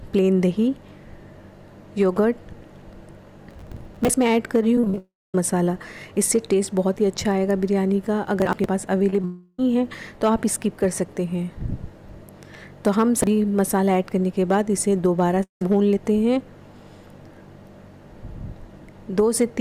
plane दही yogurt मैं इसमें ऐड कर रही हूँ मसाला इससे टेस्ट बहुत ही अच्छा आएगा बिरयानी का अगर आपके पास अवेलेबल नहीं है तो आप स्किप कर सकते हैं तो हम सभी मसाला ऐड करने के बाद इसे दोबारा भून लेते हैं दो से